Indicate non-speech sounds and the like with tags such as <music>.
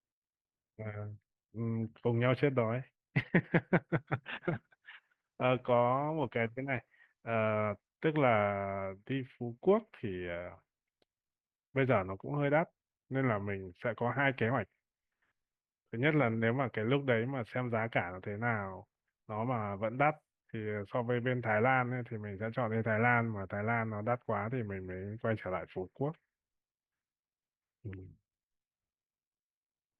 Và, ừm, cùng nhau chết đói <laughs> Ờ, có một cái thế này Ờ, tức là đi Phú Quốc thì ờ, bây giờ nó cũng hơi đắt nên là mình sẽ có hai kế hoạch thứ nhất là nếu mà cái lúc đấy mà xem giá cả nó thế nào nó mà vẫn đắt thì so với bên Thái Lan ấy, thì mình sẽ chọn đi Thái Lan mà Thái Lan nó đắt quá thì mình mới quay trở lại Phú Quốc ừ.